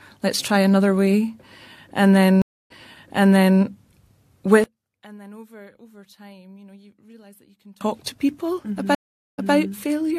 Let's try another way, and then with and then over over time, you know, you realize that you can talk to people mm-hmm. about failure